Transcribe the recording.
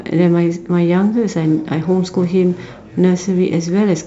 and then my my youngest I I homeschool him nursery as well as